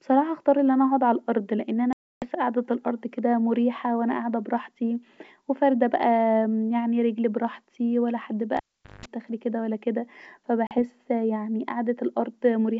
بصراحه هختار أن انا اقعد علي الارض لأن انا قعدة الأرض كدا مريحه وانا قاعده براحتي وفرده بقي يعني رجلي براحتي ولا حد بقي حاجه كدا ولا كدا بحس يعني أن قعدة الأرض مريحه